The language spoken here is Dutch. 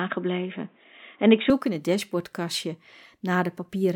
aangebleven. En ik zoek in het dashboardkastje naar de papieren